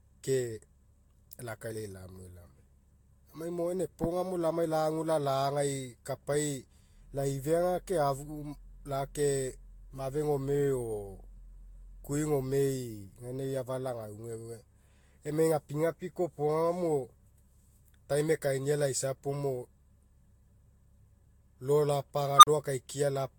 ke lakaila lamue lamai lamai mo gaina epo agamo lagu lalagai kapai laifea aga ke afu lake mafe gome o kui gomei gaina afa lagauga emai gapigapi kopega lo akaikia